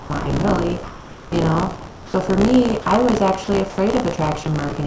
offline, really, you know. So for me, I was actually afraid of attraction marketing